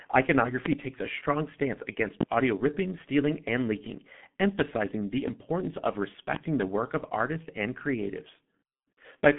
iconography takes a strong stance against audio ripping, stealing, and leaking, emphasizing the importance of respecting the work of artists and creatives. By